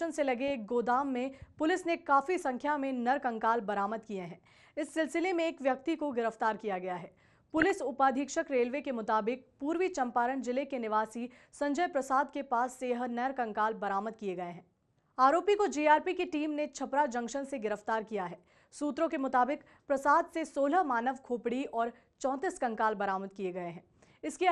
से लगे एक गोदाम में पुलिस ने काफ़ी संख्या में नर कंकाल बरामद किए हैं इस सिलसिले में एक व्यक्ति को गिरफ्तार किया गया है पुलिस उपाधीक्षक रेलवे के मुताबिक पूर्वी चंपारण जिले के निवासी संजय प्रसाद के पास से यह नर कंकाल बरामद किए गए हैं आरोपी को जीआरपी की टीम ने छपरा जंक्शन से गिरफ्तार किया है सूत्रों के मुताबिक प्रसाद से 16 मानव खोपड़ी और 34 कंकाल बरामद किए गए हैं इसके